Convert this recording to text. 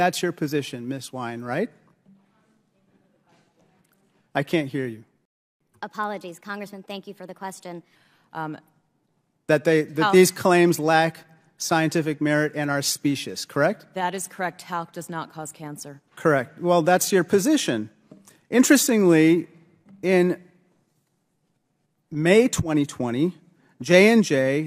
that's your position, Ms. Wein, right? I can't hear you. Apologies. Congressman, thank you for the question. Um, that they, that these claims lack scientific merit and are specious, correct? That is correct. Talc does not cause cancer. Correct. Well, that's your position. Interestingly, in May 2020, J&J